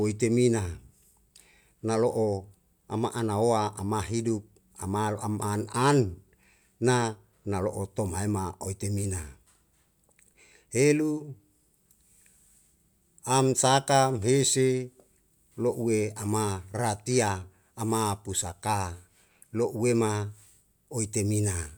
etemina na lo'o ama' nawoa ama hidup amal am an an na nalo'o tomhae ma oetemina helu am saka uhese lo'ue ama ratiya ama pusaka lo'ue ma oetemina,